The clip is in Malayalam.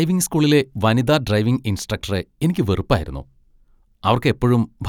ഡ്രൈവിംഗ് സ്കൂളിലെ വനിതാ ഡ്രൈവിംഗ് ഇൻസ്ട്രക്ടറെ എനിക്ക് വെറുപ്പായിരുന്നു. അവർക്ക് എപ്പഴും